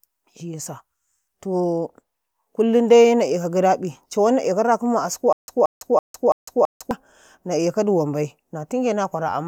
toh kulun dai na eka gidaƃi, cawanna eka rakin ma asku na ekadi wambai, na tinge a lawanau